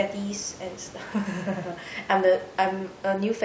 fatties and I'm the I'm a new